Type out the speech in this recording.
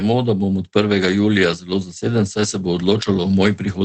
Vemo, da bom od prvega julija zelo zaseden, saj se bo odločalo o moji